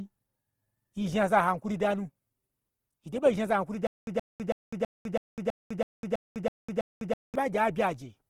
yi zhni aza hankuri danu, yi tobo zhni aza hankuri danu, yi ɓa gye a bye aje,